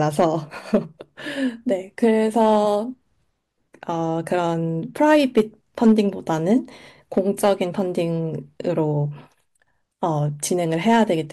달라서 네 그래서 어 그런 프라이빗 펀딩보다는 공적인 펀딩으로 어 진행을 해야 되기